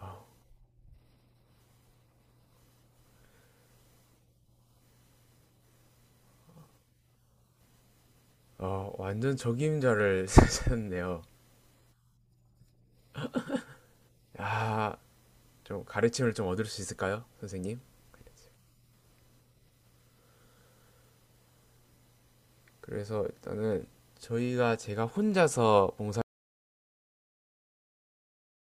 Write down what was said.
어, 완전 적임자를 쓰셨네요. 아, 좀 가르침을 좀 얻을 수 있을까요, 선생님? 그래서 일단은 저희가 제가 혼자서 봉사활동하는